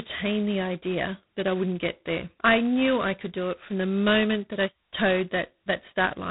entertain the idea that I wouldn't get there. I knew I could do it from the moment that I towed that, that start